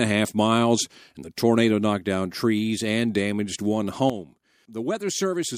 a half miles, and the tornado knocked down trees and damaged one home. The Weather Service has